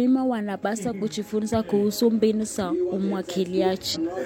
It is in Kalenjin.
wanapaswa kujifunza kuhusu mbinu za umwagiliaji.